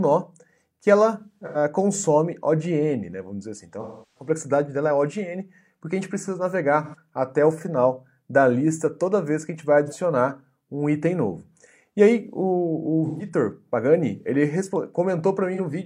nó que ela uh, consome ODN, né, vamos dizer assim. Então complexidade dela é ODN, porque a gente precisa navegar até o final da lista toda vez que a gente vai adicionar um item novo. E aí o, o Vitor Pagani, ele comentou para mim no vídeo,